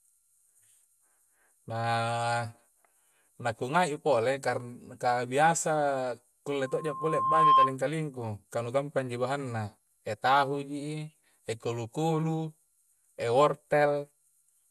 na na ngungai pole karna lah biasa kulle to'jo pole a'baju kaleng-kaleng ku kah nu gampangji bahangna. e tahu ji, e kolu-kolu, e wortel e